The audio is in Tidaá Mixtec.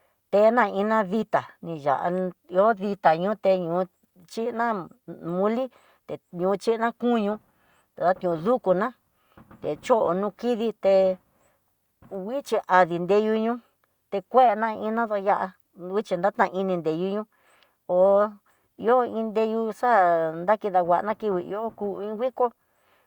dena ditá niya ñote ñoo xhina moli ñoo xhina koño, natió dukuná dechodo no kidité nguixhi adii nreyu ñoo, tekuena iná noya'aá nguixhi xataini nuyó ho ihó iin deyu xa dakidanguana kivi ihó ku iin nguiko